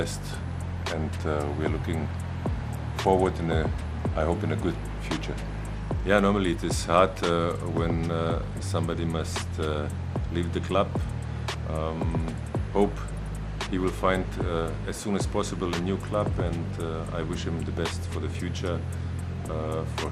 best, and uh, we're looking forward in a, I hope, in a good future. Yeah, normally it is hard uh, when uh, somebody must uh, leave the club. Um, hope he will find uh, as soon as possible a new club, and I wish him the best for the future, for